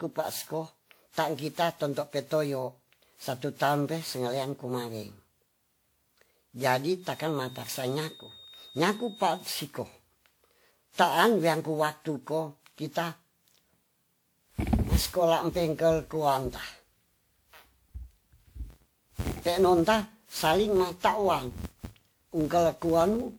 pas ko ta ngita tonto petoyo satu tampe senyaleanku kumaweng jadi takan mapaksa nyaku nyaku pa siko taang weangku waktu ko kita ba skola empengkel tuang ta penon ta saling neta wang ung kelekuang-